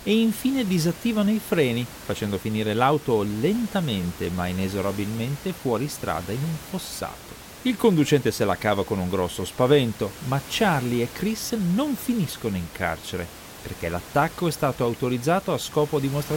e infine disattivano i freni, facendo finire l'auto lentamente ma inesorabilmente fuori strada in un fossato. Il conducente se la cava con un grosso spavento, ma Charlie e Chris non finiscono in carcere, perché l'attacco è stato autorizzato a scopo dimostrativo